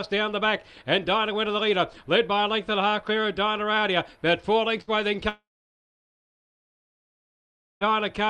down the back and Dinah went to the leader, led by a length and a half clear of Dinah Rowley. About four lengths away, then came Dinah Carmen